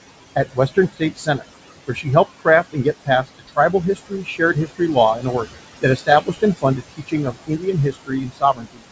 at Western State Center, where she helped craft and get passed the Tribal History Shared History Law in Oregon that established and funded teaching of Indian history and sovereignty